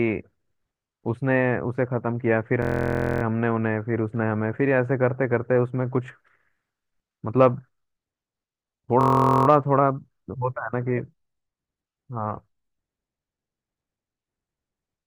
उसने उसे खत्म किया फिर हमने उन्हें फिर उसने हमें फिर ऐसे करते करते उसमें कुछ मतलब थोड़ा थोड़ा होता है ना कि हाँ